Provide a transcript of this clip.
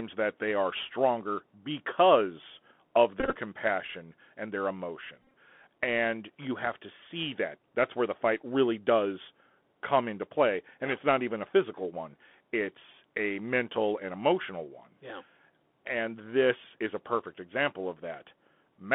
that they are stronger because of their compassion and their emotion and you have to see that. That's where the fight really does come into play, and it's not even a physical one; it's a mental and emotional one. Yeah. And this is a perfect example of that.